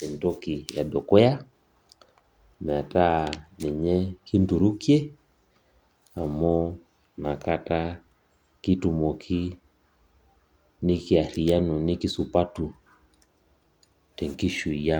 entoki edukuya, metaa ninye kinturukie, amu nakata kitumoki nikiarriyianu nikisupatu, tenkishui